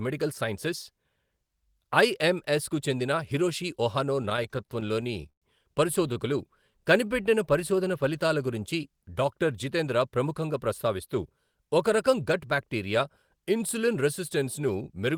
medical sciences, IMS కు చెందిన Hiroshi Ohno నాయకత్వంలోని పరిశోధకులు కనిపెట్టిన పరిశొధన ఫలితాల గురించి డాక్టర్ జితేంద్ర ప్రముఖంగా ప్రస్తావిస్తూ, ఒక రకం గట్ బాక్టీరియా, ఇన్సులిన్ రెసిస్టెన్స్ను